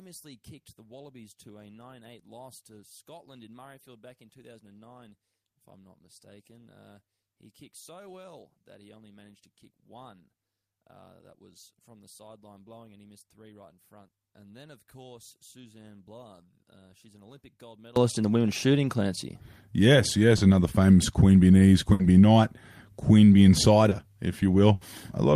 famously kicked the Wallabies to a 9 8 loss to Scotland in Murrayfield back in 2009, if I'm not mistaken. Uh, he kicked so well that he only managed to kick one uh, that was from the sideline blowing, and he missed three right in front. And then, of course, Suzanne Balogh. Uh, she's an Olympic gold medalist in the women's shooting, Clancy. Yes, yes, another famous Queen Bee Knees, Queen Bee Knight, Queen Bee Insider if you will. A lot